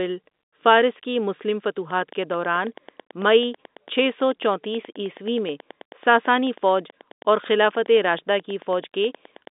فارس کی مسلم فتوحات کے دوران مئی چھ سو چونتیس عیسوی میں ساسانی فوج اور خلافت راشدہ کی فوج کے